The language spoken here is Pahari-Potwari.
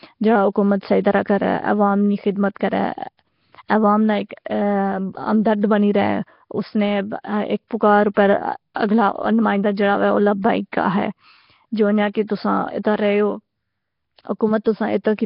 جیڑا حکومت صحیح طرح کرے۔ عوام نی خدمت کرے۔ عوام نہ ایک ہمدرد بنی رے۔ اس نے ایک پکار پر اگلا نمائندہ جڑا وے او لبيك آہے۔ جو نیہ کہ تساں ادھر رۓ او، حکومت تساں اتھے